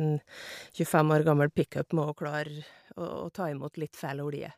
En tjuefem år gammel pickup må jo klare å å ta imot litt feil olje.